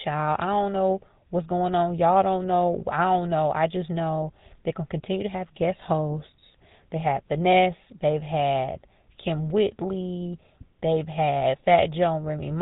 child, I don't know what's going on. Y'all don't know. I don't know. I just know they're going to continue to have guest hosts. They had Vanessa. They've had Kym Whitley. They've had Fat Joan Remy